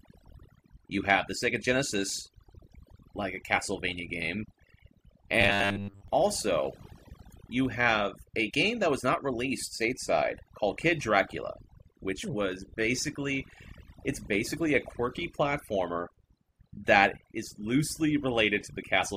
You have the Sega Genesis, like a Castlevania game, and also you have a game that was not released stateside called Kid Dracula, which hmm. was basically it's basically a quirky platformer that is loosely related to the Castlevania